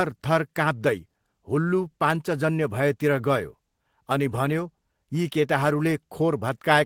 थरथर काँप्दै हुल्लू पाञ्चजन्य भएतिर गयो अनि भन्यो यी केटाहरूले खोर भत्काएका